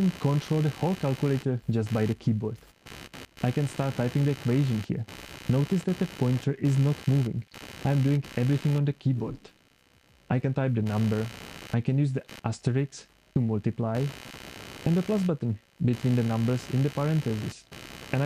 control the whole calculator just by the keyboard. I can start typing the equation here. Notice that the pointer is not moving. I'm doing everything on the keyboard. I can type the number. I can use the asterisk to multiply and the plus button between the numbers in the parentheses. And